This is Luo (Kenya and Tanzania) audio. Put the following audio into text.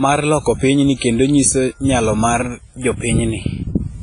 mar loko pinyni kendo nyiso nyalo mar jopiny'ni